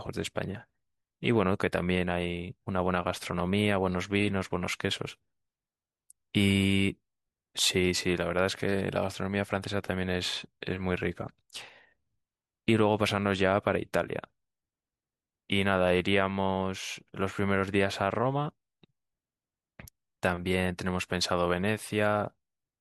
lejos de España. Y bueno, que también hay una buena gastronomía, buenos vinos, buenos quesos. Y sí, sí, la verdad es que la gastronomía francesa también es, es muy rica. Y luego pasarnos ya para Italia. Y nada, iríamos los primeros días a Roma. También tenemos pensado Venecia,